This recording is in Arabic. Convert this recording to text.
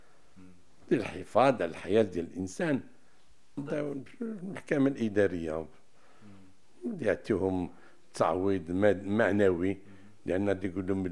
للحفاظ على الحياه ديال الانسان المحكمة الإدارية يعطيهم تعويض معنوي لأن غادي يقول لهم